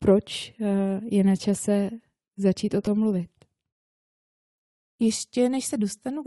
proč uh, je na čase začít o tom mluvit. Ještě než se dostanu k